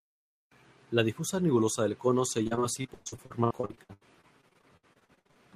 La difusa nebulosa del cono se llama así por su forma cónica.